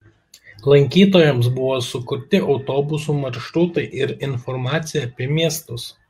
Lankytojams buvo sukurti autobusų maršrutai ir informacija apie miestus.